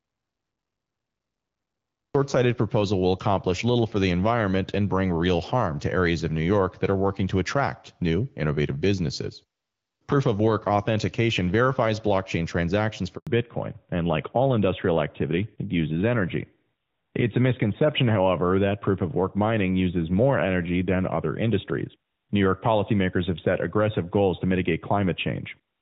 short sighted proposal will accomplish little for the environment and bring real harm to areas of New York that are working to attract new, innovative businesses. Proof of work authentication verifies blockchain transactions for Bitcoin, and like all industrial activity, it uses energy. It's a misconception, however, that proof of work mining uses more energy than other industries. New York policymakers have set aggressive goals to mitigate climate change.